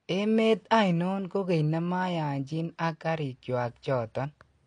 Emet ainon kogeny nemoyanjin ag karikyuak choton.